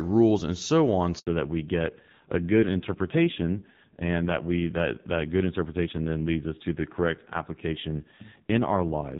rules, and so on, so that we get a good interpretation, and that we that that good interpretation then leads us to the correct application in our lives.